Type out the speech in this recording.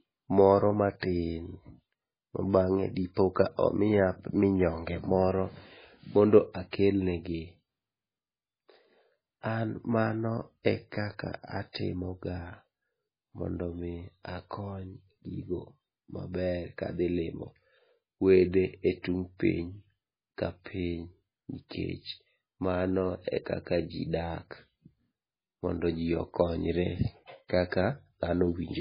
moro matin, ma bang'e dipo ka omiya minyonge moro mondo akelnegi. An mano e kaka atimoga mondo mi akony gigo maber kadhilimo wede e tung' piny ka piny nikech mano e kaka ji dak. Mondo ji okonyre kaka dhano winjore.